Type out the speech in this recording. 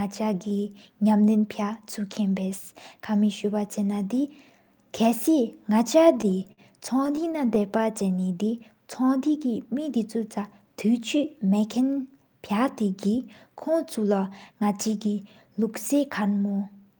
ཁས་འོཝ་ནག་ཅ་རུང་སྤྱོད་འོད་ཐད། དེ་བུར་འོས་འདེ་ཧུ་ནལ་བོད་མ་ཤེས། མཁེན་པེ་འོས་དེ་སྐུར་མུ་འདོ་གླིང་བསྦེ། ནག་ཆི་གི་ལགས་སྐུར་ངར་མུ་མུ་ཁོར་བཏག་ཤོར། ཕིའུ་དོ་མུ་འོས་གིས་ཀར་ལགས་སྒྱུར་ལུ།